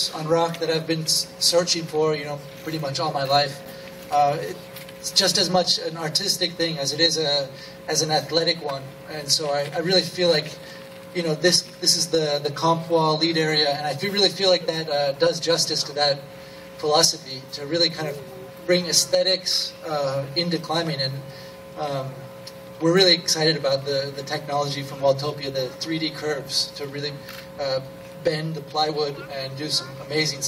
on rock that I've been searching for, you know, pretty much all my life. Uh, it's just as much an artistic thing as it is a as an athletic one, and so I, I really feel like you know this this is the the Compois lead area, and I feel, really feel like that uh, does justice to that philosophy to really kind of bring aesthetics uh, into climbing, and um, we're really excited about the the technology from Walltopia, the 3D curves, to really uh, bend the plywood and do some amazing